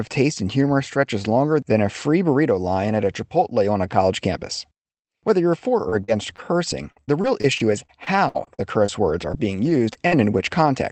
of taste and humor stretches longer than a free burrito line at a Chipotle on a college campus. Whether you're for or against cursing, the real issue is how the curse words are being used and in which context.